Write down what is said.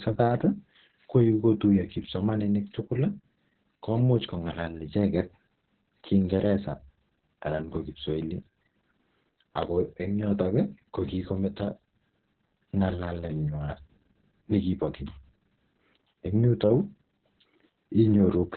sokat ko kikotuiyo kipsomaninik tugul komuch kong'alal icheget kingeresa anan ko kipswoili ako eng' yoto ko kikometo ng'alaletnywai nikibo keny eng' yutoyu inyoru